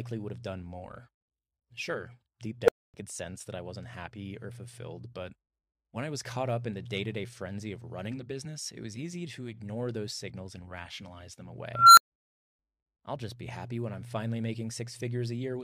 likely would have done more. Sure, deep could sense that I wasn't happy or fulfilled, but when I was caught up in the day to day frenzy of running the business, it was easy to ignore those signals and rationalize them away. I'll just be happy when I'm finally making six figures a year with